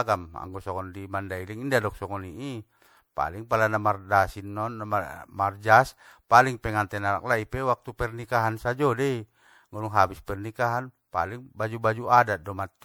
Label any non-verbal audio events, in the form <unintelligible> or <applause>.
anggo songon di mandailing inda dong songoni i, paling pala namardasi non namar <unintelligible> jas paling pengantin alaklai ipe waktu pernikahan sajo dei, dung habis pernikahan, paling baju baju adat doma